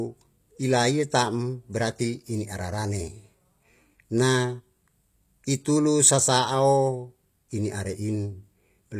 ilaie ta'm berati ini a rarane na i tulu sasa ao ini a re in oleh